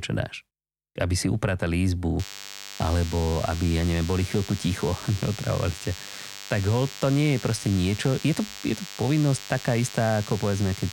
dáš. Aby si upratali izbu, alebo aby, ja neviem, boli chvíľku ticho, neotravovali ťa. Tak hol, to nie je proste niečo. Je to, je to povinnosť taká istá, ako povedzme, keď